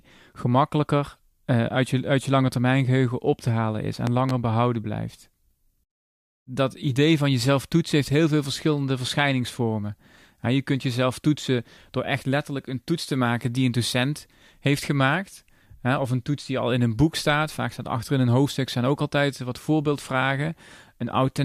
gemakkelijker eh, uit, je, uit je lange termijn geheugen op te halen is en langer behouden blijft. Dat idee van jezelf toetsen heeft heel veel verschillende verschijningsvormen. je kunt jezelf toetsen door echt letterlijk een toets te maken die een docent heeft gemaakt. of een toets die al in een boek staat. Vaak staat achter in een hoofdstuk zijn ook altijd wat voorbeeldvragen. Een oud